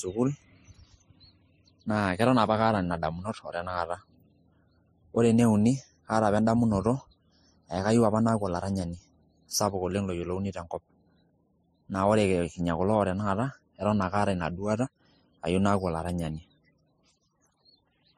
sukul naa keton apake aata nena damunot otenakata. Ore eneuni kaata apa endamunoto eekayieu apa naaku olaranyani sapuk oleng loningo tenkop ,naa ore kinya kulo otenakata eton ake aata inaduata ayieu naaku olaranyani .